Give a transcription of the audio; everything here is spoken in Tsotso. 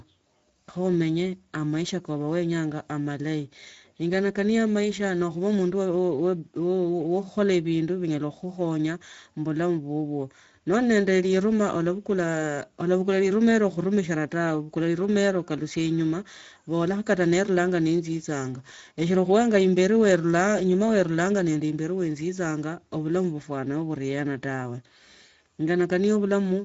khomenye amaisha kowenyanga amalayi inagani kani ya maisha ni khubaa omundu wa khukhola bindu binyala khukhonya mubulamu bubuto noli nende urima ullabukula lirimo ilyo khurumishila taa. Obukula liroma lilyo ukalusya mnyuma bola kata ninilanga ninjinjanga unga ombeti enyuma ya enalanga na imberi enjiichanga ni bulamu bufwana burima tawe. Inganikani ya obulamu.